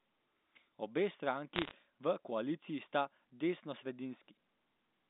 Obe stranki v koaliciji sta desnosredinski.